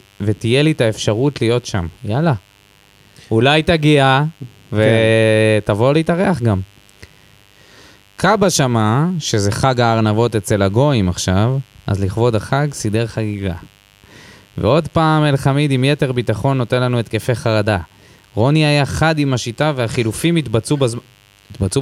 ותהיה לי את האפשרות להיות שם. יאללה. אולי תגיע, כן. ותבוא כן. להתארח גם. קאבה שמע שזה חג הארנבות אצל הגויים עכשיו, אז לכבוד החג סידר חגיגה. ועוד פעם אלחמיד עם יתר ביטחון נותן לנו התקפי חרדה. רוני היה חד עם השיטה והחילופים התבצעו בזמן... התבצעו